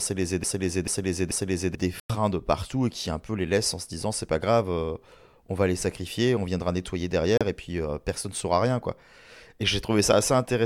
censés des freins de partout et qui un peu les laissent en se disant c'est pas grave, euh, on va les sacrifier, on viendra nettoyer derrière et puis personne ne saura rien quoi. Et j'ai trouvé ça assez intéressant.